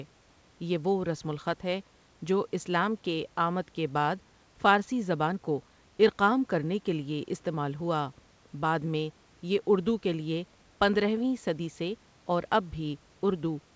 یہ وہ رسم الخط ہے جو اسلام کے آمد کے بعد فارسی زبان کو اِرقام کرنے کے لیے استعمال ہوا بعد میں یہ اردو کے لیے پندرہویں صدی سے اور اب بھی اردو